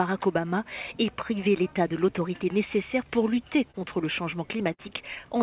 Barack Obama et priver l'État de l'autorité nécessaire pour lutter contre le changement climatique en